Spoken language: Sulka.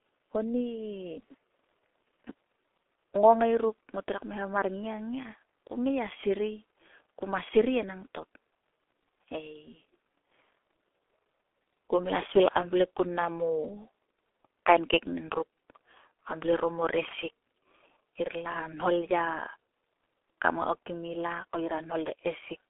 oni nginai ruk ngotrek kmeharom mar nngia nngia kom ngai gia serei. Koma serei enang tok ei. komla svil kam vle kam vle kun mnam o kain keknen ruk kam vle orom o resik ngirla nho lya kam ngai ko kim ila ko ngira nho lessik